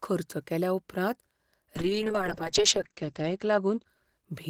खर्च केल्या उपरांत रिण वाडपाचे शक्यतायेक लागून